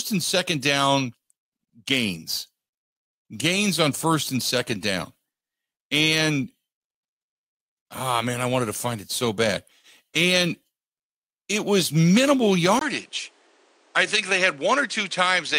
and second down gains, gains on first and second down, and ah oh, man, I wanted to find it so bad. And it was minimal yardage. I think they had one or two times they